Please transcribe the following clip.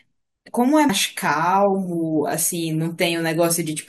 como é mais calmo, assim, não tem o negócio de, tipo,